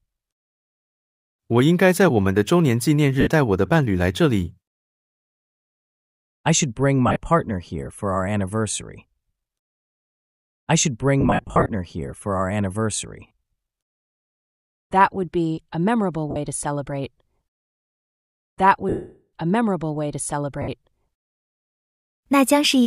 我应该在我们的周年纪念日带我的伴侣来这里。I should bring my partner here for our anniversary. I should bring my partner here for our anniversary. That would be a memorable way to celebrate. That would a memorable way to celebrate. 那将是一